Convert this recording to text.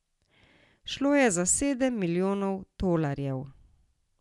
Šlo je za sedem milijonov tolarjev!